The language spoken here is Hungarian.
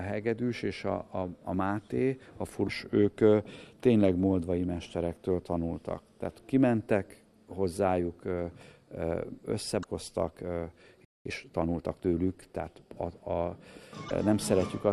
Hegedűs és a, a, a Máté, a Furujás, ők ö, tényleg moldvai mesterektől tanultak. Tehát kimentek hozzájuk, ö, összebarátkoztak és tanultak tőlük, tehát a, a, nem szeretjük